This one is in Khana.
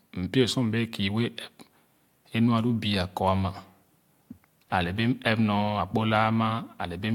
pie sor m bẽẽ kii wɛɛ ɛp nyo akpo laamaa ale bee